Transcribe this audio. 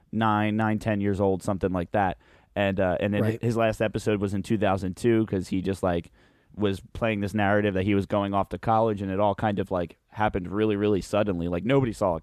nine, nine, ten years old, something like that. And uh, and then right. his last episode was in 2002 because he just like was playing this narrative that he was going off to college, and it all kind of like happened really, really suddenly. Like nobody saw it